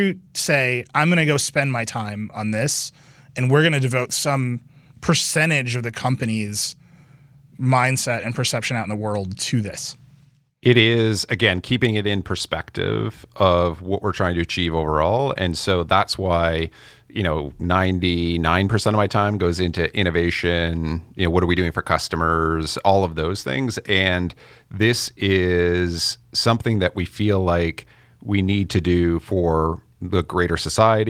you say I'm going to go spend my time on this, and we're going to devote some percentage of the company's mindset and perception out in the world to this? It is, again, keeping it in perspective of what we're trying to achieve overall. And so that's why you know 99% of my time goes into innovation you know what are we doing for customers all of those things and this is something that we feel like we need to do for the greater society